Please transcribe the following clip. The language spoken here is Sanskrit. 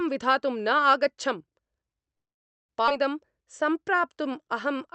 विधातुं न आगच्छम्! पात्रमिदं सम्प्राप्तुम् अहम्